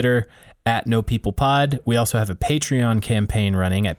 Twitter at no people pod we also have a patreon campaign running at